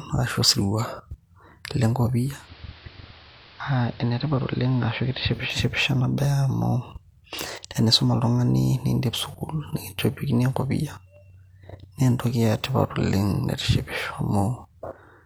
arashu osirua lenkopiyia uh, enetipat oleng ashu kitishipisho ena baye amu tenisuma oltung'ani nindip sukul nikinchopokini enkopiyia naa entoki etipat oleng naitishipisho amu